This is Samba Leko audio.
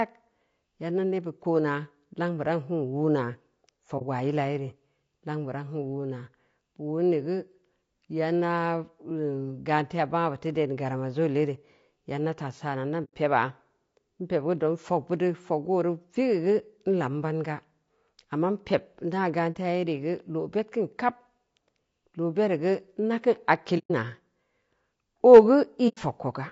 yaneu nebbid ko’na, lang buran kan wunna gegwaa yila yere lang buran kau wuuna bu wuuneu geu, yanna hmm ganteya bangua buteu ded gramasale yere yana taa san nau peba, n peb bud au oo reu ve’igeu n lamn banga, amma n peb ganteya yerei geu lo’bed kin kab, lo bereu geu nakin hakila oogeu i’ fog koga